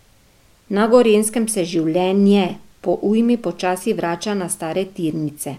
Na Gorenjskem se življenje po ujmi počasi vrača na stare tirnice.